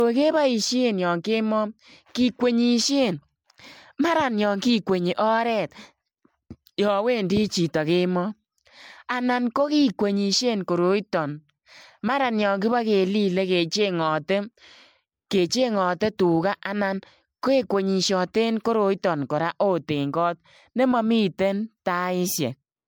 kebaisheen yaan kemoi kikwenyisien maran yaan kikwenyii oret yaan wendii chitoo kemoi anan ko kikwenyisien koroi maran yaan kibakelilee kechengate tugaa anan kekwenyisiateen koroitaan kora oot en koot nema miten taisheek.